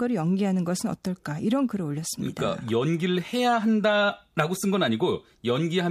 연기하는 것은 어떨까 이런 글을 올렸습니다. 그러니까 연기를 해야 한다 라고 쓴 건 아니고 연기하면